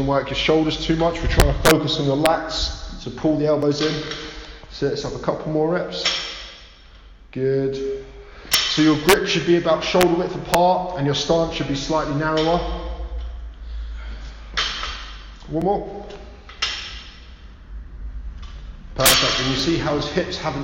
to work your shoulders too much. We're trying to focus on your lats, so pull the elbows in. Set let's have a couple more reps. Good. So your grip should be about shoulder width apart, and your stance should be slightly narrower. One more. Perfect. And you see how his hips haven't